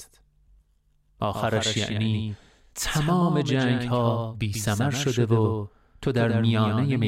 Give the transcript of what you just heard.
آخرش یعنی تمام جنگ ها بی سمر شده و تو در میانه